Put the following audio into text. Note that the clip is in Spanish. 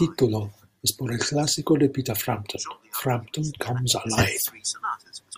título es por el clásico de Peter Frampton, "Frampton Comes Alive!".